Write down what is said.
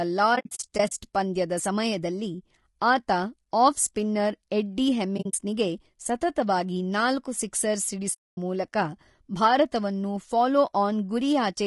Lord's test ಪಂದ್ಯದ ಸಮಯದಲ್ಲಿ ಆತ ಆಫ್-ಸ್ಪಿನ್ನರ್ ಎಡ್ಡಿ ಹೆಮಿಂಗ್ಸ್‌ನಿಗೆ ಸತತವಾಗಿ ನಾಲ್ಕು ಸಿಕ್ಸರ್ ಸಿಡಿಸುವ ಮೂಲಕ ಭಾರತವನ್ನು ಫಾಲೋ-ಆನ್ ಗುರಿಯಾಚೆ